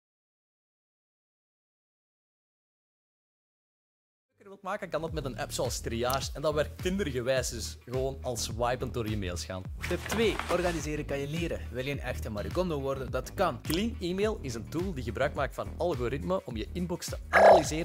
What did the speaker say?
alone. Of Spamfighter en Trimbox bijvoorbeeld. Maar als je het wat leuker wilt maken, kan dat met een app zoals Triage. En dat werkt kindergewijs dus. Gewoon als swipend door je mails gaan. Tip 2. Organiseren kan je leren. Wil je een echte maricondo worden? Dat kan. Clean Email is een tool die gebruik maakt van algoritme om je inbox te analyseren